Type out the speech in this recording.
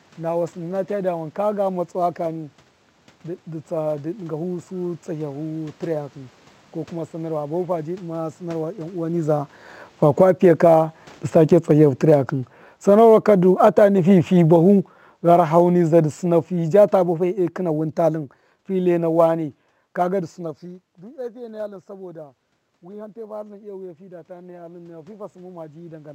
Na wasṫnana ta dyawan ka ga nutsawa kani dṫ dṫnga hu su tsahṫyahu tṫreyakṫ ko kuma sunarwa fa buhu faji dima sanama yan, uwa niza fakwa diya ka dṫ sake tsahṫya hu tireyaki sanarwaka fi buhu gharaho niza dṫ sṫna fi ja ta bafe kṫna munta tlṫn fi lyena wane kaga dṫ sṫna fṫ due fiye naya tlṫn sabada wṫham te fara tlṫn ewiya fida ta naya tlṫn nayau fi fasṫmma maji gangantaka